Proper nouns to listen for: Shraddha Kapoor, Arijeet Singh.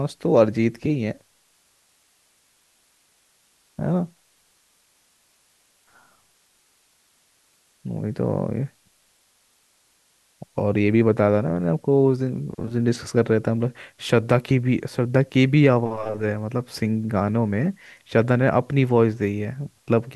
पांच तो अरिजीत के ही हैं है ना वही तो ये- और ये भी बता था ना मैंने आपको उस दिन उस दिन डिस्कस कर रहे थे हम लोग श्रद्धा की भी श्रद्धा की भी आवाज है मतलब सिंग गानों में श्रद्धा ने अपनी वॉइस दी है मतलब